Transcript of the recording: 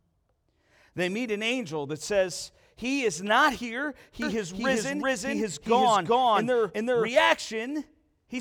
They meet an angel that says, He is not here, He has risen, He has gone. And their reaction, he